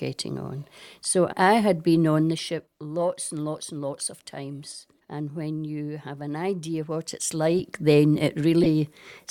getting on. So I had been on the ship lots and lots and lots of times. And when you have an idea what it's like, then it really